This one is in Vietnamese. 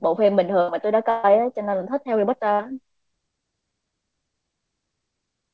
bộ phim bình thường mà tôi đã coi á cho nên là thích Harry Potter lắm.